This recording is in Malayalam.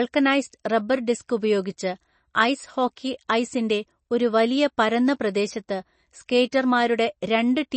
വൾക്കനൈസ്ഡ് റബ്ബർ ഡിസ്ക് ഉപയോഗിച്ച് ഐസ് ഹോക്കി ഐസിന്റെ ഒരു വലിയ പരന്ന പ്രദേശത്ത് സ്കേറ്റർമാരുടെ രണ്ട്